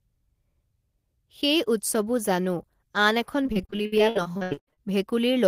সেই উৎসৱো জানো আন এখন ভেকুলী বিয়া নহয় ভেকুলীৰ